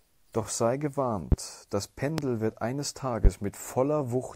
Doch sei gewarnt, das Pendel wird eines Tages mit voller Wucht